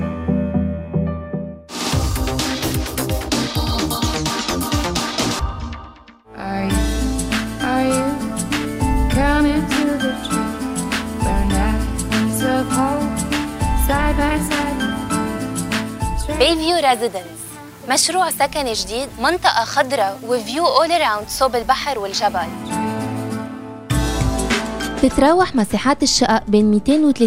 بيفيو ريزيدنس مشروع سكني جديد منطقة خضراء وفيو أول أراوند صوب البحر والجبل تتراوح مساحات الشقق بين 230